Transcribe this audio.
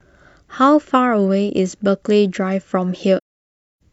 how far away is Burghley Drive from here